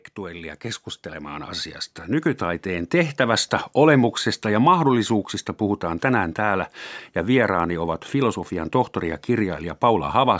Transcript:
keskustelemaan asiasta. Nykytaiteen tehtävästä, olemuksesta ja mahdollisuuksista puhutaan tänään täällä ja vieraani ovat filosofian tohtori ja kirjailija Paula Havaste